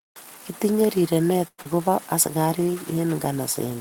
Kitinye rirenet ak ko bo asikari en ngansat nenyon